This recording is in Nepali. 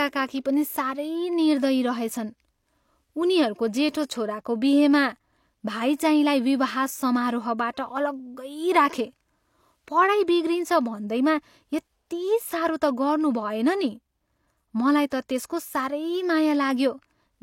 काकाकाकी पनि साह्रै निर्दयी रहेछन्। उनीहरूको जेठो छोराको बिहेमा भाइचाहिँलाई विवाह समारोहबाट अलग्गै राखे। पढाई बिग्रिन्छ भन्दैमा यति साह्रो त गर्नुभएन नि! मलाई त त्यसको साह्रै माया लाग्यो।